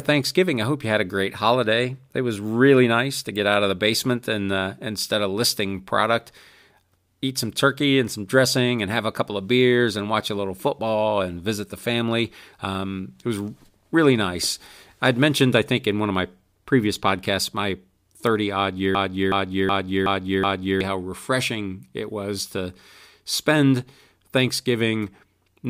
Thanksgiving. I hope you had a great holiday. It was really nice to get out of the basement and uh, instead of listing product, eat some turkey and some dressing and have a couple of beers and watch a little football and visit the family. Um, it was really nice. I'd mentioned, I think, in one of my previous podcasts, my 30 odd years you how refreshing it was to spend Thanksgiving